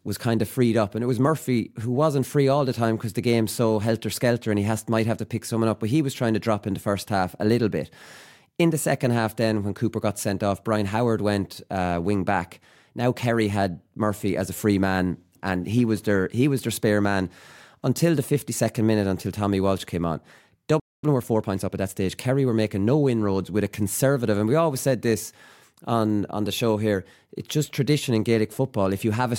was kind of freed up. And it was Murphy, who wasn't free all the time because the game's so helter skelter and he has, might have to pick someone up, but he was trying to drop in the first half a little bit. In the second half, then, when Cooper got sent off, Brian Howard went uh, wing back. Now Kerry had Murphy as a free man, and he was their he was their spare man until the 52nd minute, until Tommy Walsh came on. Dublin were four points up at that stage. Kerry were making no inroads with a conservative, and we always said this on on the show here. It's just tradition in Gaelic football. If you have a